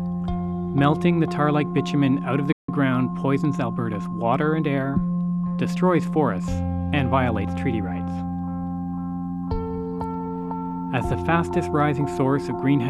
Melting the tar like bitumen out of the ground poisons Alberta's water and air, destroys forests, and violates treaty rights. As the fastest rising source of greenhouse